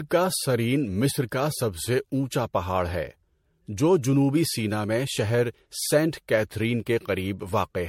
Catherine مصر کا سب سے اونچا پہاڑ ہے جو جنوبی سینا میں شہر سینٹ کیتھرین کے قریب واقع